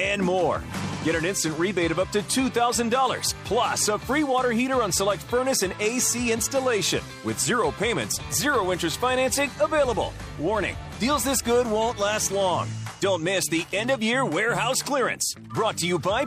and more. Get an instant rebate of up to $2,000, plus a free water heater on select furnace and AC installation with zero payments, zero interest financing available. Warning deals this good won't last long. Don't miss the end of year warehouse clearance. Brought to you by